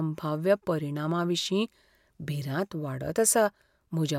संभाव्य परिणामाविशीं भिरांत वाडत आसा म्हज्या